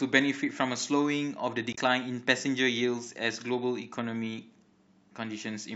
to benefit from a slowing of the decline in passenger yields as global economic conditions